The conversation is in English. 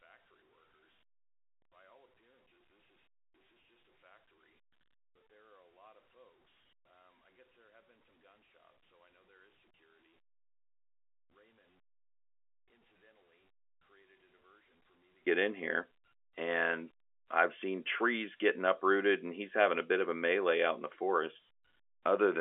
factory workers. By all appearances, this is this is just a factory, but there are a lot of folks. Um, I guess there have been some gunshots, so I know there is security. Raymond, incidentally created a diversion for me to get in here. And I've seen trees getting uprooted, and he's having a bit of a melee out in the forest. Other